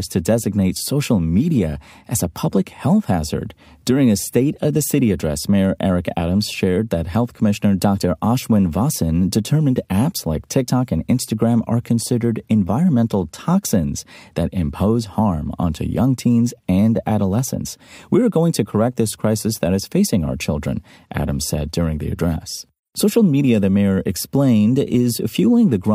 to designate social media as a public health hazard. During a State of the City address, Mayor Eric Adams shared that Health Commissioner Dr. Ashwin Vasan determined apps like TikTok and Instagram are considered environmental toxins that impose harm onto young teens and adolescents. We are going to correct this crisis that is facing our children, Adams said during the address. Social media, the mayor explained, is fueling the